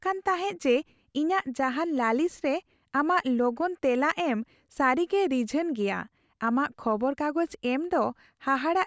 ᱠᱟᱱ ᱛᱟᱦᱮᱸᱜ ᱡᱮ ᱤᱧᱟᱹᱜ ᱡᱟᱦᱟᱱ ᱞᱟᱞᱤᱥ ᱨᱮ ᱟᱢᱟᱜ ᱞᱚᱜᱚᱱ ᱛᱮᱞᱟ ᱮᱢ ᱥᱟᱹᱨᱤᱜᱮ ᱨᱤᱡᱷᱟᱱ ᱜᱮᱭᱟ ᱾ ᱟᱢᱟᱜ ᱠᱷᱚᱵᱚᱨ ᱠᱟᱜᱚᱡᱽ ᱮᱢ ᱫᱚ ᱦᱟᱦᱟᱲᱟᱜ